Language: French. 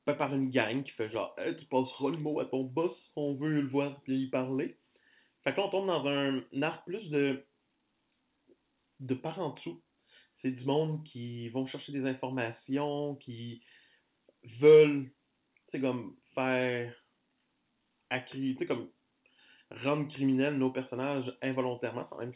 par une gang qui fait genre Tu passeras le mot à ton boss, on veut le voir puis lui parler. » Fait que là, on tombe dans un art plus de, de par en dessous. C'est du monde qui vont chercher des informations, qui veulent c'est comme faire tu sais, comme rendre criminels nos personnages involontairement, sans même que